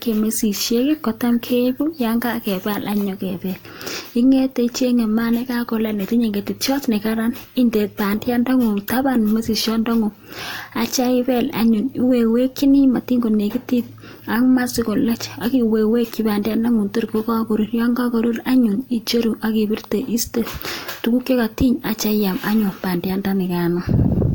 che misisiek kotam yon kakepaal anyum kepel, ingete ichenge maat nekakolaal netinye ngetetyot ne karan inde bandianda ngung taban misisiondongung atya ipeel anyun, iwekwekchini matin konekitit ak maa sikolach ak iweiwekchi bandiandangung tor kakoruur, yon kakoruur anyun icheru ak kipirte iiste tuguk chekatiny anityo inemu anyun bandianikan.